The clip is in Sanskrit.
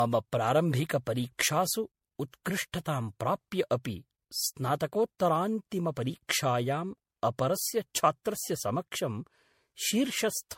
मम प्रारम्भिकपरीक्षासु उत्कृष्टतां प्राप्य अपि, स्नातकोत्तरान्तिमपरीक्षायाम् अपरस्य छात्रस्य समक्षं शीर्षस्थानं